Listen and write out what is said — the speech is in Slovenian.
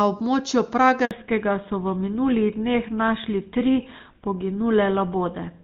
območju Pragerskega so v minulih dneh našli tri poginule labode.